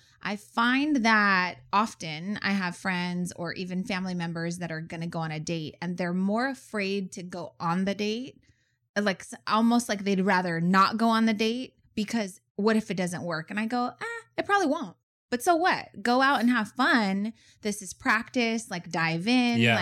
I find that often I have friends or even family members that are going to go on a date and they're more afraid to go on the date, like almost like they'd rather not go on the date because what if it doesn't work? And I go, ah, it probably won't. But so what? Go out and have fun. This is practice, like dive in. Yeah.